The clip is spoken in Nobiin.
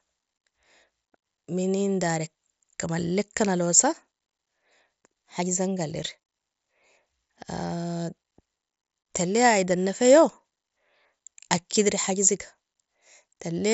menindareka malleka nalosa, hajzanga allir talea aidan nefayo akidri hajziga, talea